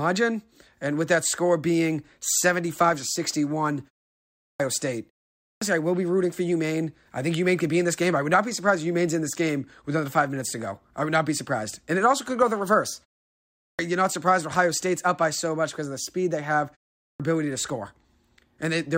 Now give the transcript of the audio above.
margin, and with that score being 75 to 61, Ohio State. obviously, I will be rooting for UMaine. I think UMaine could be in this game. I would not be surprised if UMaine's in this game with under five minutes to go. I would not be surprised. And it also could go the reverse, you're not surprised Ohio State's up by so much because of the speed they have ability to score and their